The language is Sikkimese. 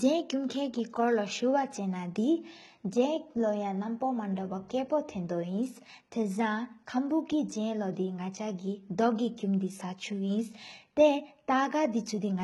ཙན་ཀུམ་ཁག་གི་སྐོར་ལོ་སུབ་ཅེ་ན་དི། ཙན་ལོ་ཡ་ནམ་པོ་མང་པོ་དོ་ཀཔོ་དེན་དང་འིན། ཐེས་སཾ་ཀམ་བུ་གི་ཙན་ལོ་ནག་ཅག་གི་དོག་གི། ཀུམ་དི་ས་ཆུ་དང་ཏེ་ཏ་ད་ཅུ་དི་ནག་ཅག་གི།